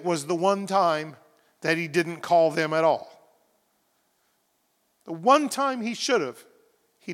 was the one time that he didn't call them at all. The one time he should have, he